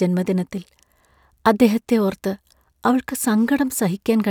ജന്മദിനത്തിൽ അദ്ദേഹത്തെ ഓർത്ത് അവൾക്ക് സങ്കടം സഹിക്കാൻ